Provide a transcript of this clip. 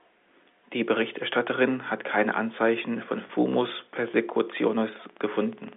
Die Berichterstatterin hat keine Anzeichen von fumus persecutionis gefunden.